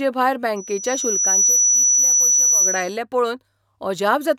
गरजेभायर बँकेच्या शुल्कांचेर इतले पयशे वगडायल्ले पळोवन अजाप जाता